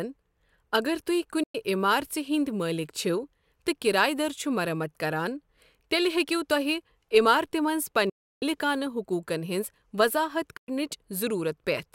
اگر تُہۍ کُنہِ عمارژِ ہندۍ مٲلِکھ چِھو تہٕ کِرایہٕ در چُھ مرمت کران، تیٚلہِ ہیٚکیو تۄہہِ عمارتہِ منٛز پنٛنہِ مٲلِکانہٕ حٔقوٗقن ہِنٛز وضاحت کرنٕچ ضٔروٗرت پٮ۪تھ